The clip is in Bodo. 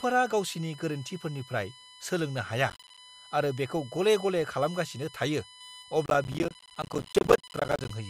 गावसिनि गोरोन्थिफोरनिफ्राय सोलोंनो हाया आरो बेखौ गले-गले खालामगासिनो थायो, अब्ला बियो आंखौ जोबोद रागा जोंहोयो!